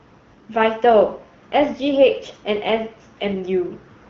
VITAL S G H and S M U